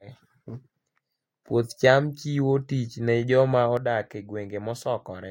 Puoth cham chiwo tich ne joma odak e gwenge mosokore